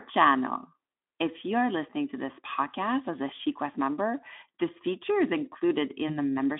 channel. If you are listening to this podcast as a SheQuest member, this feature is included in membership